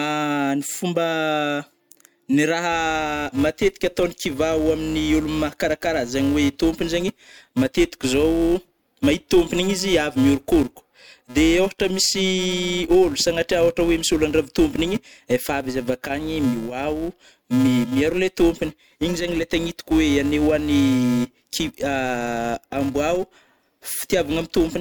Ny fomba a, ny raha matetika ataogny kiva ho amin'ny ôlogno mahakarakara azy zagny oe tômpony zegny matetiky zao mahita tômpony igny izy avy mihôrokôroko, de ôhatra misy ôlo sagnatria ôhatra oe misy ôlo handrava tômpony igny efa avy izy avakagny mihoaho, mi-miaro le tômpony, igny zegny le tegna itako oe anehoagny ki- amboa o fitiavagna ami tômpony.